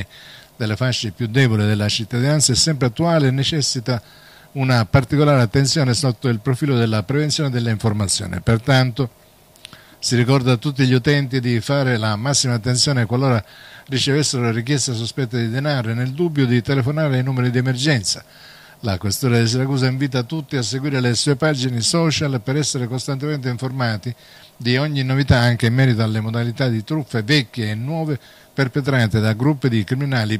delle fasce più deboli della cittadinanza è sempre attuale e necessita una particolare attenzione sotto il profilo della prevenzione dell'informazione. Pertanto si ricorda a tutti gli utenti di fare la massima attenzione qualora ricevessero richiesta sospetta di denaro e nel dubbio di telefonare ai numeri di emergenza la Questura di Siracusa invita tutti a seguire le sue pagine social per essere costantemente informati di ogni novità anche in merito alle modalità di truffe vecchie e nuove perpetrate da gruppi di criminali